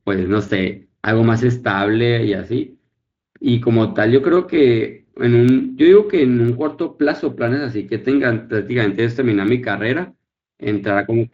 pues, no sé, algo más estable y así. Y como tal, yo creo que en un, yo digo que en un corto plazo, planes así que tengan prácticamente es terminar mi carrera, entrar como